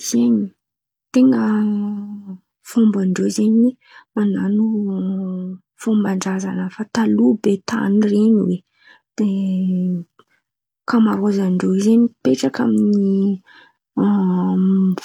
zen̈y, ten̈a fomban-drô zen̈y man̈ano fomban-drazan̈a efa taloha be tan̈y ren̈y oe. De ankamarozan-drô io zen̈y de mipetraka amin'ny amy